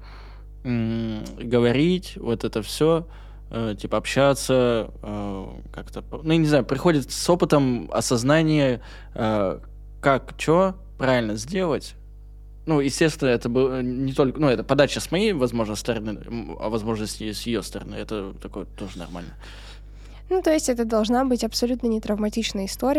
говорить вот это все, э, типа, общаться, э, как-то, ну, я не знаю, приходит с опытом осознание, э, как, что правильно сделать, ну, естественно, это было э, не только... Ну, это подача с моей, возможно, стороны, а возможно, с ее, стороны. Это такое тоже нормально. Ну, то есть это должна быть абсолютно нетравматичная история,